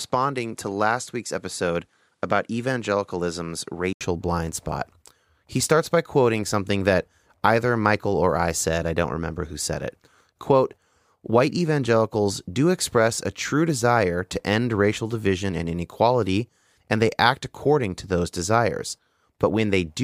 responding to last week's episode about evangelicalism's racial blind spot. He starts by quoting something that either Michael or I said, I don't remember who said it. Quote, White evangelicals do express a true desire to end racial division and inequality, and they act according to those desires. But when they do